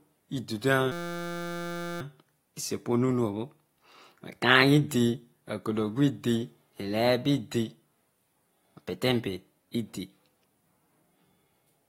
editosuopo munuobho okain idi agologu idi itebo idi apitinpi idi